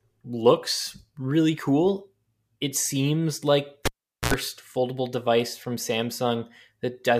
looks really cool. It seems like first foldable device from Samsung that